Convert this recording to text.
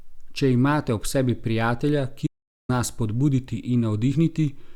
Če imate ob sebi prijatelja, ki zna spodbuditi in navdihniti,